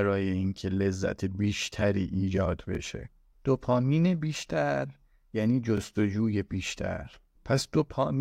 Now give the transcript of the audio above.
برای اینکه لذت بیشتری ایجاد بشه دوپامین بیشتر یعنی جستجوی بیشتر پس دوپامین